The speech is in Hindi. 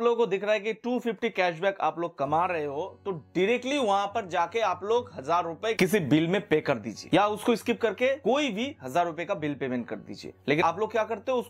लोगों को दिख रहा है कि 250 कैशबैक आप लोग कमा रहे हो तो डायरेक्टली वहां पर जाके आप लोग हजार रुपए किसी बिल में पे कर दीजिए या उसको स्किप करके कोई भी हजार रुपए का बिल पेमेंट कर दीजिए लेकिन आप लोग क्या करते हो